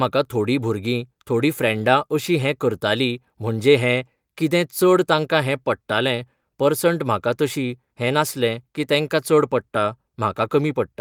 म्हाका थोडीं भुरगीं, थोडीं फ्रँडां अशीं हें करतालीं म्हणजे हें, कितें चड तांकां हें पडटालें, पर्संट म्हाका तशी हें नासलें की तेंकां चड पडटा, म्हाका कमी पडटा.